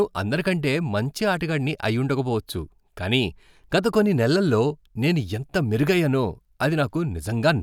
అందరికంటే మంచి ఆటగాడిని అయ్యుండక పోవచ్చు కానీ గత కొన్ని నెలల్లో నేను ఎంత మెరుగయ్యానో అది నాకు నిజంగా